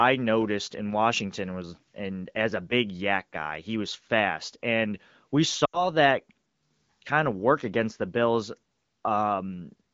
I noticed in Washington was and as a big YAC guy. He was fast. And we saw that kind of work against the Bills um,